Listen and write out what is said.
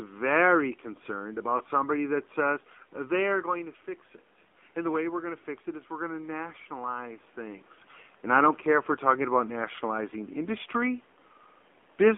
very concerned about somebody that says they're going to fix it. And the way we're going to fix it is we're going to nationalize things. And I don't care if we're talking about nationalizing industry,